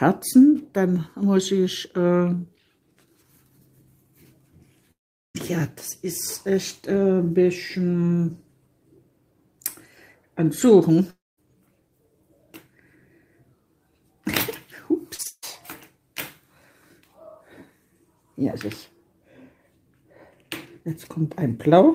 Herzen. Dann muss ich, äh ja, das ist echt äh, ein bisschen Ansuchen, Hier ist Jetzt kommt ein Blau.